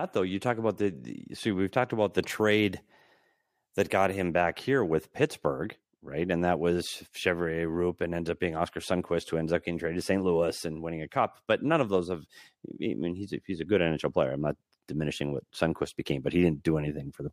that, though, you talk about the, the, so we've talked about the trade that got him back here with Pittsburgh, right? And that was Chevrolet Ruopp and ends up being Oskar Sundqvist, who ends up getting traded to St. Louis and winning a cup. But none of those have, I mean, he's a, he's a good NHL player. I'm not diminishing what Sundqvist became, but he didn't do anything for the